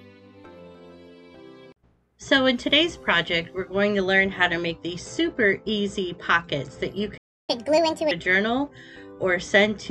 So in today's project, we're going to learn how to make these super easy pockets that you could glue into a journal or send